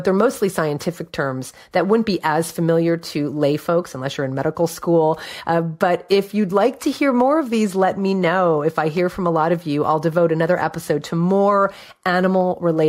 they're mostly scientific terms that wouldn't be as familiar to lay folks unless you're in medical school. Uh, but if you'd like to hear more of these, let me know. If I hear from a lot of you, I'll devote another episode to more animal related